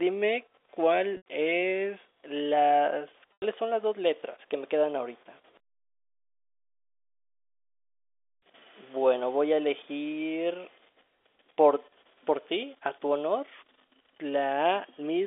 dime cuál es las, cuáles son las dos letras que me quedan ahorita. Bueno, voy a elegir por, por ti, a tu honor, la A misma